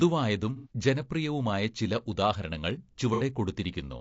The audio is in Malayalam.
പൊതുവായതും ജനപ്രിയവുമായ ചില ഉദാഹരണങ്ങൾ ചുവടെ കൊടുത്തിരിക്കുന്നു.